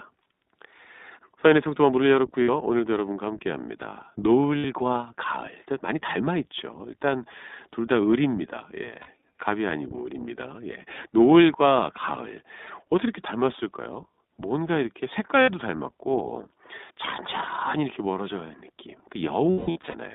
서인의 속도와 문을 열었고요. 오늘도 여러분과 함께합니다. 노을과 가을. 많이 닮아있죠. 일단 둘 다 을입니다. 예. 갑이 아니고 을입니다. 예. 노을과 가을. 어떻게 이렇게 닮았을까요? 뭔가 이렇게 색깔도 닮았고 천천히 이렇게 멀어져 가는 느낌. 그 여운이